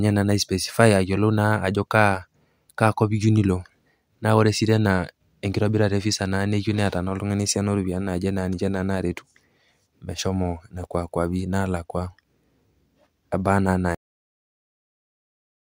ninye naa naispecifai ayelou naa ajo kaa kop iyeu nilo, naa ore siitena enkitobirata e visa naa keyeu neata naa oltung'ani esiana o ropiani naa ninche naa naretu meshomo nekwa kuapi naalakwa ebaa naa ana